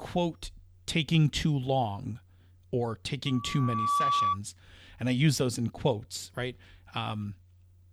quote taking too long, or taking too many sessions. And I use those in quotes, right? Um,